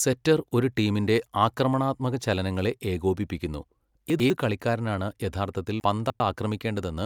സെറ്റർ ഒരു ടീമിന്റെ ആക്രമണാത്മക ചലനങ്ങളെ ഏകോപിപ്പിക്കുന്നു, ഏത് കളിക്കാരനാണ് യഥാർത്ഥത്തിൽ പന്ത് ആക്രമിക്കേണ്ടതെന്ന്